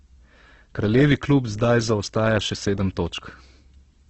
Kraljevi klub zdaj zaostaja še sedem točk.